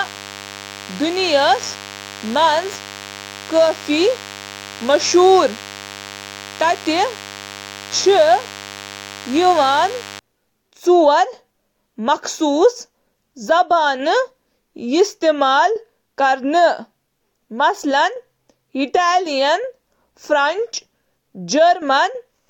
یہٕ چُھ امہٕ خٲطرٕ زاننہٕ یوان: فوک فن، موسیقی، شٲعری، رقص، لٔکرِ پٮ۪ٹھ نقش و نگار، تہٕ کڑھائی چھِ سٲری سوئٹزرلینڈ کِس لُکہٕ فنُک حصہٕ۔ کھٮ۪ن سوئس کھٮ۪ن چھُ پنِنہِ علاقٲیی تغیرات باپتھ زاننہٕ یِوان، تہٕ اَتھ منٛز چھِ فونڈو، ریلیٹ، تہٕ روستی ہِوۍ کھٮ۪ن شٲمِل۔ سوئٹزرلینڈس منٛز چِھ واریاہ روایتی تہوار، کأم ہنٛز ثقافت سوئس لوٗکھ چھِ دوستانہٕ مگر کارٕبٲرۍ کَتھ باتھِ منٛز محفوٗظ آسنہٕ